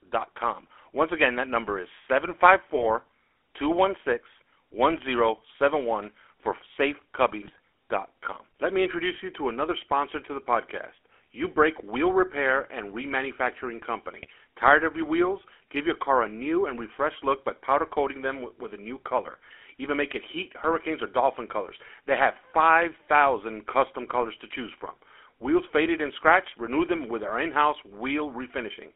Once again, that number is 754 216 1071 for Safe Cubbies let me introduce you to another sponsor to the podcast. You Brake Wheel Repair and Remanufacturing Company. Tired of your wheels? Give your car a new and refreshed look by powder coating them with a new color. Even make it heat, hurricanes, or dolphin colors. They have 5,000 custom colors to choose from. Wheels faded and scratched, renew them with our in house wheel refinishing.